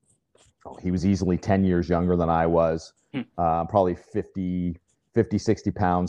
oh, he was easily 10 years younger than I was, hmm. uh, probably 50, 50, 60 pounds